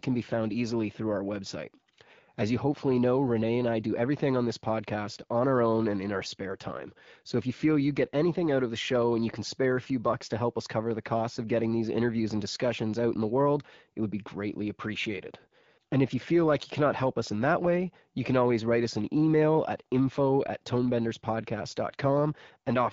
can be found easily through our website. As you hopefully know, Renee and I do everything on this podcast on our own and in our spare time. So if you feel you get anything out of the show and you can spare a few bucks to help us cover the costs of getting these interviews and discussions out in the world, it would be greatly appreciated. And if you feel like you cannot help us in that way, you can always write us an email at info at tonebenderspodcast.com and offer